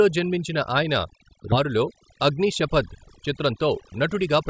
జన్మించిన ఆయన, ఆరులో అగ్నీషపథ్ చిత్రంతో నటుడిగా